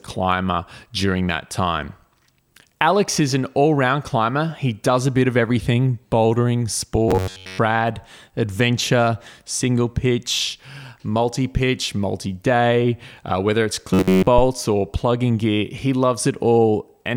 climber during that time. Alex is an all round climber. He does a bit of everything bouldering, sport, trad, adventure, single pitch, multi pitch, multi day, uh, whether it's clipping bolts or plugging gear, he loves it all and